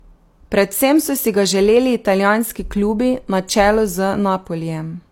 Predvsem so si ga želeli italijanski klubi na čelu z Napolijem.